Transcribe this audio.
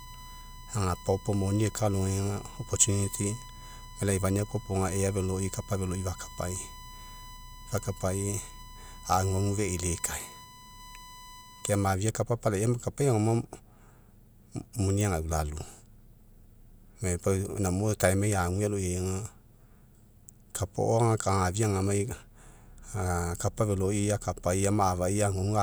Agapao puo moni eka aloigai aga, laifania koa iopoga, ea veloi, kapa fakapai, fakapai a'aguagu feilikae. Ke amafia kapa apalai ama kapai agaoma, muni agaulalu. Gome pau, namo'o ai, aloiai ague aga, kapa agao agafia agamai, kapa veloi, akapai, ama'afai aguagu